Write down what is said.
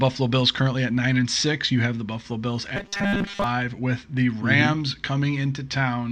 Buffalo Bills currently at nine and six. You have the Buffalo Bills at ten and five with the mm-hmm. Rams mm-hmm. coming into town.